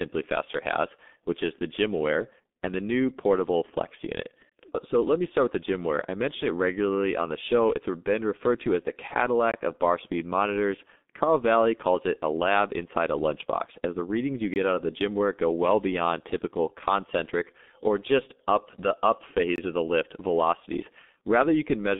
Simply Faster has, which is the GymAware and the new portable Flex unit. So let me start with the GymAware. I mention it regularly on the show. It's been referred to as the Cadillac of bar speed monitors. Carl Valle calls it a lab inside a lunchbox, as the readings you get out of the GymAware go well beyond typical concentric or just up the up phase of the lift velocities. Rather, you can measure